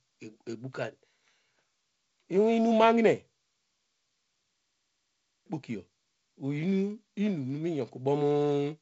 obukam enisi inum mahine ikpokiyo iyi inum miyubabo mi